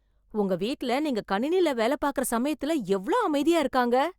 உங்க வீட்ல நீங்க கணினில வேல பாக்கிற சமயத்துல எவ்ளோ அமைதியா இருக்காங்க.